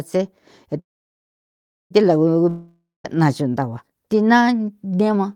tatse thi la go chintha'ua thi naa nthiegua